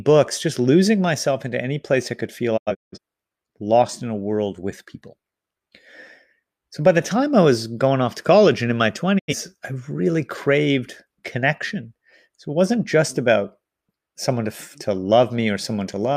books, just losing myself into any place I could feel I was lost in a world with people. So by the time I was going off to college and in my 20s, I really craved connection so it wasn't just about someone to, to love me or someone to love,